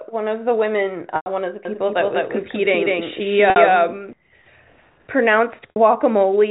one of the women uh, one of the people that was competing she um pronounced guacamole